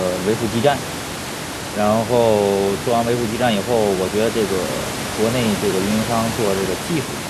维护基站。然后做完维护基站以后，我觉得这个国内这个运营商做这个技术方